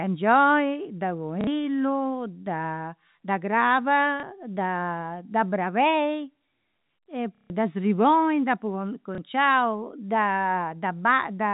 angioni, de conillu, de craba, de de brabei e poi de sirboni nd'apu conciau, de de